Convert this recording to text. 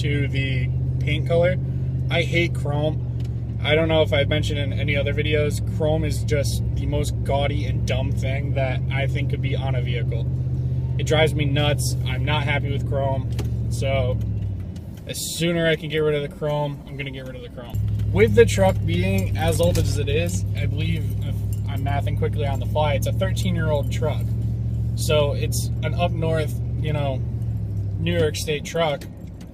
to the paint color. I hate chrome. I don't know if I've mentioned in any other videos, chrome is just the most gaudy and dumb thing that I think could be on a vehicle. It drives me nuts. I'm not happy with chrome. So as sooner I can get rid of the chrome, I'm gonna get rid of the chrome. With the truck being as old as it is, I believe, if I'm mathing quickly on the fly, it's a 13 year old truck. So it's an up north, you know, New York State truck.